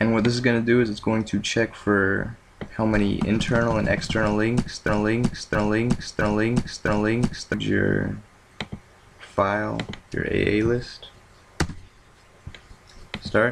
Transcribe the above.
And what this is going to do is it's going to check for how many internal and external links there your file, your AA list. Start.